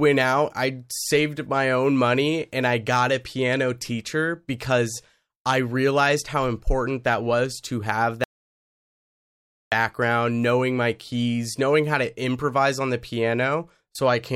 went out, I saved my own money, and I got a piano teacher because I realized how important that was to have background, knowing my keys, knowing how to improvise on the piano so I